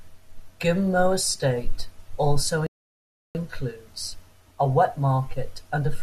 Ghim Moh estate also includes a wet market and a